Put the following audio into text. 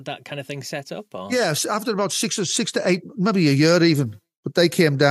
that kind of thing set up? Or? Yes, after about six or six to eight, maybe a year even, but they came down,